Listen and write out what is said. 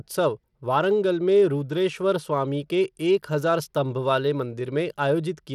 उत्सव वारंगल में रुद्रेश्वर स्वामी के एक हजार स्तंभ वाले मंदिर में आयोजित